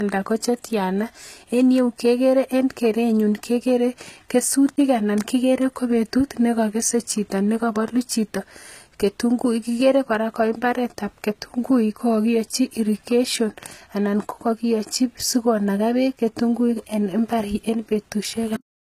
koaldo ko tyana en yu kekere en kerenyon kekere kesutik anan kikere ko betutut nekakesei chito nekabolu chito ketunguik kikere kora ko imbaretab ketunguik ko kakiyoichi irrigation anan kokakiochi sikonaka beek ketunguik en imbar en betushiekab